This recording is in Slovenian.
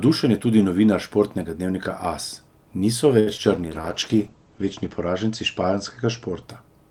Navdušen je tudi novinar športnega dnevnika As: 'Niso več črni rački, večni poraženci španskega športa.